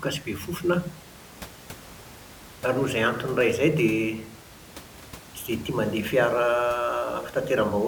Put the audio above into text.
sy be fofona aho. Ary noho izay antony iray izay dia tsy dia tia mandeha fiara fitateram-bahoaka.